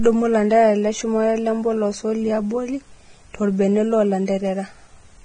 Tudumu ilanterera leshumata ,lepolos oliabori torbene loolanterera.